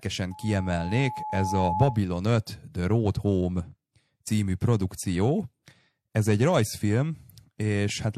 lelkesen kiemelnék, ez a Babylon 5 The Road Home című produkció. Ez egy rajzfilm, és hát